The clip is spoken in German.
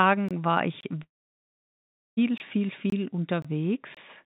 Tagen war ich viel, viel, viel unterwegs